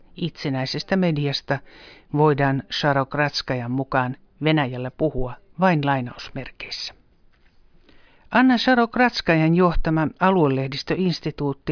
itsenäisestä mediasta voidaan Ratskajan mukaan Venäjällä puhua vain lainausmerkeissä. Anna Sarokratskajan johtama aluelehdistöinstituutti